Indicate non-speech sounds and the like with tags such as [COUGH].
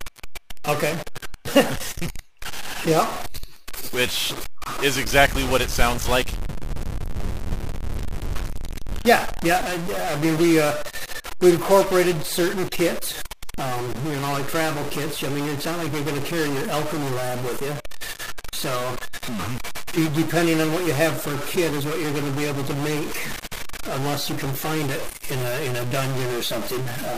Okay. [LAUGHS] yeah. Which is exactly what it sounds like. Yeah, yeah. I, uh, I mean, we uh, we incorporated certain kits, um, you know, like travel kits. I mean, it's not like you're going to carry your alchemy lab with you. So, mm -hmm depending on what you have for a kid is what you're going to be able to make unless you can find it in a in a dungeon or something